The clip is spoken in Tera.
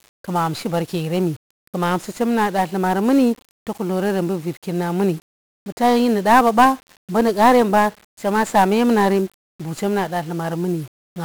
ku magham shi baarke yeremi, ku magham sa chem na datli maari muni tu khutle reren mbu virkirna muni, mbu tayi nu da ba ba, mbu mu qa remba chema sa munerem bu chem na datli maari muni nga